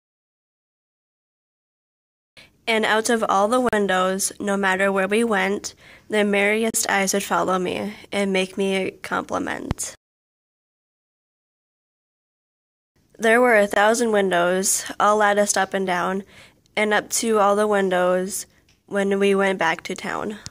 and out of all the windows, no matter where we went, the merriest eyes would follow me and make me a compliment. There were a thousand windows, all latticed up and down, and up to all the windows when we went back to town.